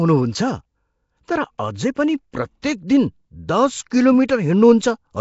हुनुहुन्छ तर अझै पनि प्रत्येक दिन दस किलोमिटर हिँड्नुहुन्छ,